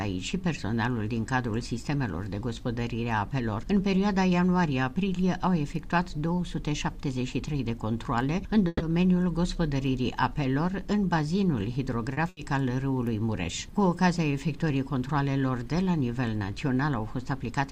aici și personalul din cadrul sistemelor de gospodărire a apelor, în perioada ianuarie-aprilie au efectuat 273 de controle în domeniul gospodăririi apelor în bazinul hidrografic al râului Mureș. Cu ocazia efectuării controlelor de la nivel național au fost aplicate